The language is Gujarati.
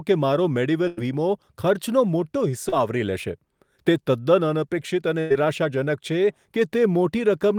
કે મારો મેડીવેલ વીમો ખર્ચનો મોટો હિસ્સો આવરી લેશે. તે તદ્દન અનપેક્ષિત અને નિરાશાજનક છે કે તે મોટી રકમને